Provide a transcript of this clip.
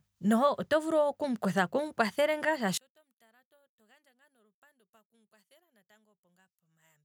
noho oto vulu oku mukuthako wumu kwathele ngaa shaashi otomu tala to gandja ngaa nolupandu, shaashi pokumu kwathela opo ngaa pomayambeko